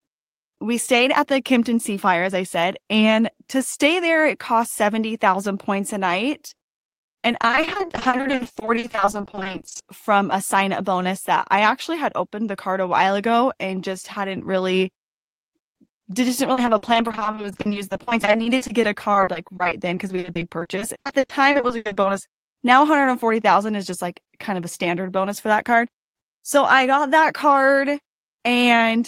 we stayed at the Sea Seafire, as I said, and to stay there, it cost 70,000 points a night. And I had 140,000 points from a sign up bonus that I actually had opened the card a while ago and just hadn't really, just didn't really have a plan for how I was going to use the points. I needed to get a card like right then because we had a big purchase. At the time, it was a good bonus. Now 140,000 is just like kind of a standard bonus for that card. So I got that card and